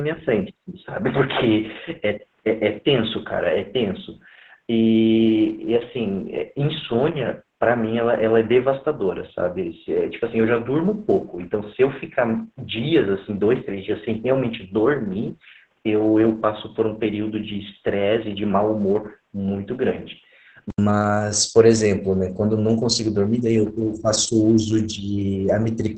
minha frente, assim, sabe? Porque é, é, é tenso, cara, é tenso. E, e assim, é- insônia, pra mim, ela, ela é devastadora, sabe? Se- é, tipo assim, eu já durmo pouco, então se eu ficar dias, assim, dois, três dias sem realmente dormir, eu, eu passo por um período de estresse e de mau humor muito grande. Mas, por exemplo, né, quando eu não consigo dormir, daí eu, eu faço uso de